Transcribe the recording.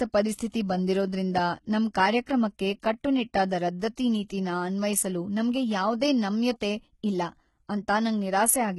ಪರಿಸ್ಥಿತಿ ಬಂದಿರೋದ್ರಿಂದ ನಮ್ ಕಾರ್ಯಕ್ರಮಕ್ಕೆ ಕಟ್ಟುನಿಟ್ಟಾದ ರದ್ದತಿ ನೀತಿನ ಅನ್ವಯಿಸಲು ನಮ್ಗೆ ಯಾವ್ದೇ ನಮ್ಯತೆ ಇಲ್ಲ ಅಂತ ನಂಗ್ ನಿರಾಸೆ